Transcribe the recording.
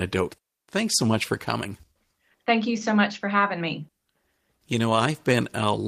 Antidote. Thanks so much for coming. Thank you so much for having me. You know, I've been a